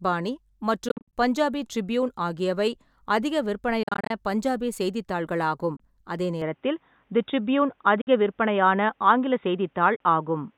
ஜக்பானி மற்றும் பஞ்சாபி ட்ரிப்யூன் ஆகியவை அதிக விற்பனையான பஞ்சாபி செய்தித்தாள்களாகும், அதே நேரத்தில் தி ட்ரிப்யூன் அதிக விற்பனையான ஆங்கில செய்தித்தாள் ஆகும்.